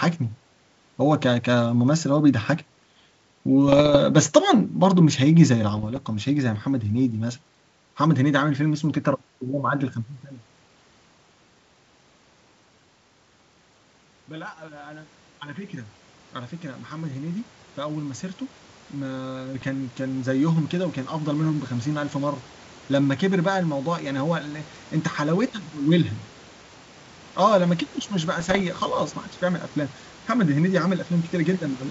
بيضحكني هو ك كممثل هو بيضحكني و... بس طبعا برضو مش هيجي زي العمالقه مش هيجي زي محمد هنيدي مثلا محمد هنيدي عامل فيلم اسمه تيتا رهيب وهو معدي ال 50 سنه بل لا انا على فكره على فكره محمد هنيدي في اول مسيرته ما كان كان زيهم كده وكان افضل منهم ب 50 الف مره لما كبر بقى الموضوع يعني هو ال- انت حلاوتها في اولها اه لما كبر مش مش بقى سيء خلاص ما عادش بيعمل افلام محمد هنيدي عامل افلام كتير جدا